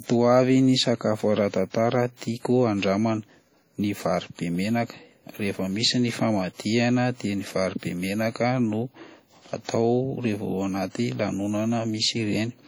avy ny sakafo ara-tantara tiako handramana: ny vary be menaka, raha vao misy famadihana de ny vary be menaka no atao raha vao ao anaty lanonana misy ireny,